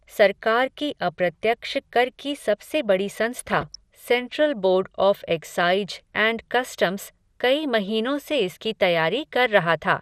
सरकार की अप्रत्यक्ष कर की सबसे बड़ी संस्था, central board of excise and customs, कई महीनों से इसकी तैयारी कर रहा था.